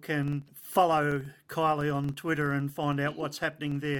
can follow Kylie on Twitter and find out what's happening there.